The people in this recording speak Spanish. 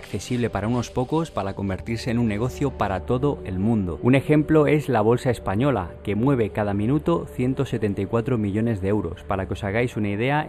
accesible para unos pocos, para convertirse en un negocio para todo el mundo. Un ejemplo es la bolsa española, que mueve cada minuto 174 millones de euros. Para que os hagáis una idea,